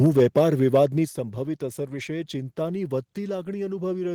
હું વેપાર વિવાદની સંભવિત અસર વિશે ચિંતાની વધતી લાગણી અનુભવી